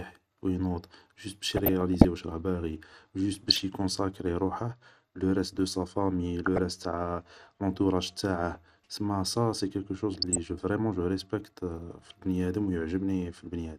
و ينوض جوست باش يرياليزي واش راه باغي, جةست باش يكونساكري روحه لو راست دو سا فامي لوراست تاع لونطراج تاعه سما سي كالكو شوز لي فريمون جو ريسباكت في البنيادم و يعجبني في البنيادم